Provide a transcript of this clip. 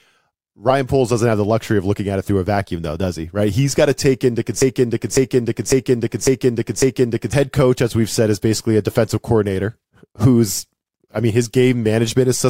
Ryan Poles doesn't have the luxury of looking at it through a vacuum, though, does he? Right? He's got to take into head coach, as we've said, is basically a defensive coordinator who's, I mean, his game management is